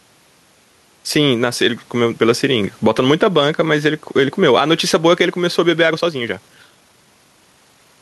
Sim, na... se- ele comeu pela seringa. Botando muita banca, mas ele, ele comeu. A notícia boa é que ele começou a beber água sozinho já.